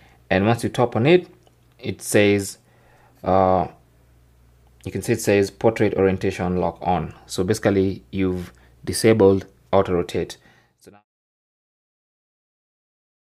And once you tap on it, it says uh, you can see it says portrait orientation lock on so basically you've disabled auto rotate so now you could be in the same app and even